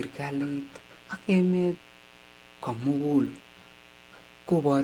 serikalit ak emet komukul koboru